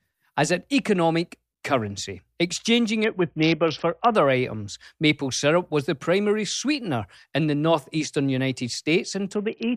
as an economic currency, exchanging it with neighbours for other items. Maple syrup was the primary sweetener in the northeastern United States until the